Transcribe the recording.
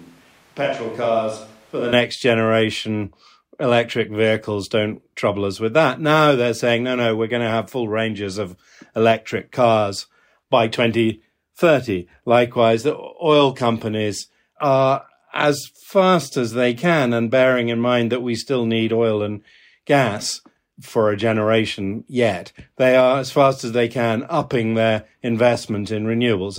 petrol cars for the next generation. Electric vehicles don't trouble us with that. Now they're saying, no, no, we're going to have full ranges of electric cars by 2030. Likewise, the oil companies are as fast as they can and bearing in mind that we still need oil and gas for a generation yet. They are, as fast as they can, upping their investment in renewables.